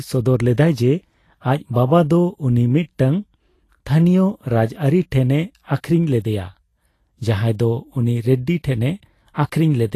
ᱥᱚᱫᱚᱨ ᱞᱮᱫᱟᱭ ᱡᱮ ᱟᱡ ᱵᱟᱵᱟᱫᱚ ᱩᱱᱤ ᱢᱤᱫᱴᱟᱝ ᱛᱷᱟᱹᱱᱤᱭᱚ ᱨᱟᱡᱽᱟᱹᱨᱤ ᱦᱚᱲ ᱴᱷᱮᱱᱮ ᱟᱠᱷᱨᱤᱧ ᱞᱮᱫᱮᱭᱟ, ᱡᱟᱦᱟᱸᱭ ᱫᱚ ᱩᱱᱤ ᱨᱮᱰᱰᱤ ᱴᱷᱮᱱᱮ ᱟᱠᱷᱨᱤᱧ